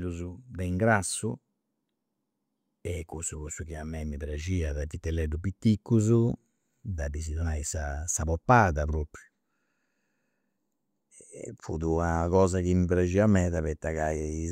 de ingrassu e cussu fut cussu chi a mei mi praxiat, vitelleddus piticcus, de ddis donai sa poppada propriu. fut una cosa chi mi praxiat meda poita ca is